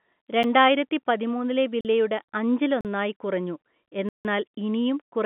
രണ്ടായിരത്തി പതിമൂന്നിലെ വിലയുടെ അഞ്ചിലൊന്നായി കുറഞ്ഞു, എന്നാൽ ഇനിയും